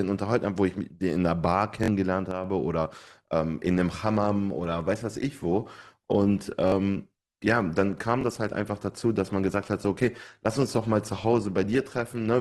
denen unterhalten habe, wo ich mit denen in einer Bar kennengelernt habe oder ähm, in einem Hammam oder weiß was ich wo. Und ähm, ja, dann kam das halt einfach dazu, dass man gesagt hat, so, okay, lass uns doch mal zu Hause bei dir treffen, ne?